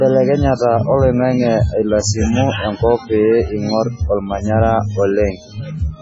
enkibelekenyata oloingange ailasimu enkop ppe ingorr olmanyara oleng.